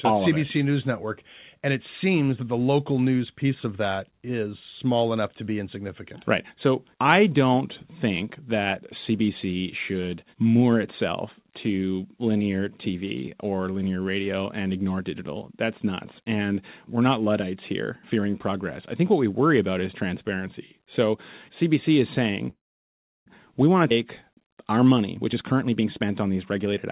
That's CBC it. News Network, and it seems that the local news piece of that is small enough to be insignificant. Right. So I don't think that CBC should moor itself to linear TV or linear radio and ignore digital. That's nuts. And we're not Luddites here fearing progress. I think what we worry about is transparency. So CBC is saying we want take our money, which is currently being spent on these regulated